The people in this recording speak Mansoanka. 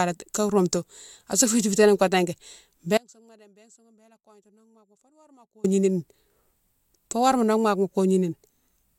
badati roume tou asou fite fité ni kotéké bé kognini, fo horé minan nogue makoma kognini